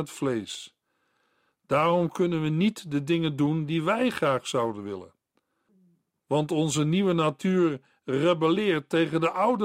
het vlees. Daarom kunnen we niet de dingen doen die wij graag zouden willen. Want onze nieuwe natuur rebelleert tegen de oude